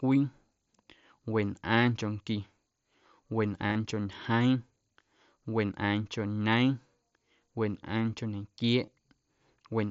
cwii, wenꞌaaⁿnchonqui, wenꞌaaⁿncho ñjeeⁿ, wenꞌaaⁿncho ñeeⁿ, wenꞌaaⁿncho nequieeꞌ,